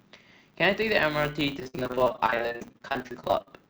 can I take the M R T to Singapore Island Country Club